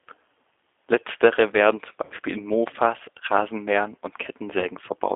Letztere werden zum Beispiel in Mofas, Rasenmähern und Kettensägen verbaut.